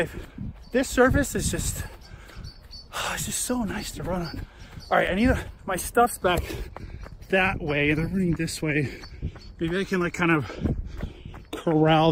life. This surface is just, it's just so nice to run on. All right, I need a my stuff's back that way and they're running this way. Maybe I can like kind of corral